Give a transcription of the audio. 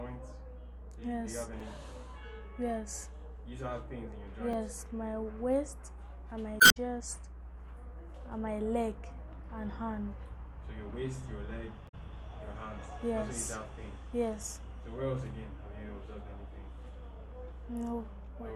joints? Do, yes. Do you have any? Yes. You have pains in your joints? Yes, my waist and my chest and my leg and hand. So your waist, your leg, your hands. Yes. Also, you have pain. Yes. So where else again have you observed anything? No. Where